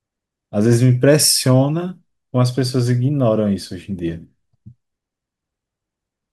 Às vezes me impressiona como as pessoas ignoram isso hoje em dia.